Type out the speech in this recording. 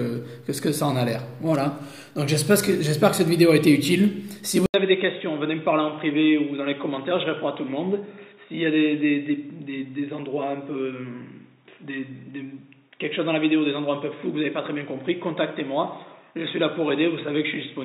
que, que, ce que ça en a l'air. Voilà. Donc j'espère que, j'espère que cette vidéo a été utile. Si vous avez des questions, venez me parler en privé ou dans les commentaires, je réponds à tout le monde. S'il y a des, des, des, des endroits un peu... Euh, quelque chose dans la vidéo, des endroits un peu fous que vous n'avez pas très bien compris, contactez-moi. Je suis là pour aider, vous savez que je suis